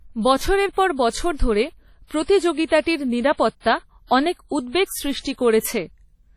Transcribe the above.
বছরের পর বছর ধরে প্রতিযোগিতাটির নিরাপত্তা অনেক উদ্বেগ সৃষ্টি করেছে।